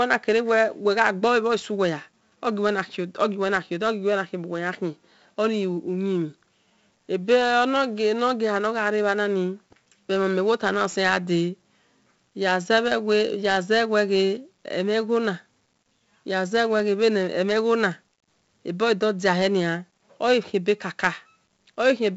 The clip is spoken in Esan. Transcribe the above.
ona kere wel wel gha gbo ebhor ogho suwela ogiu wel na khie nuwe yan khie oni uyimhi evonogiehar nor gha re bhanani emhon ni mewotanasi ghade yaze wel ghe emhe ghona emhe gho na bhe bodo diahe nia oghi khie be kaka